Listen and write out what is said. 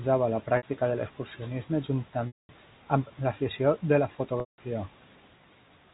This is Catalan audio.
barrejava la pràctica de l'excursionisme juntament amb l'afició de la fotografia.